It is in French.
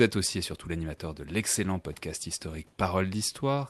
êtes aussi et surtout l'animateur de l'excellent podcast historique Parole d'Histoire,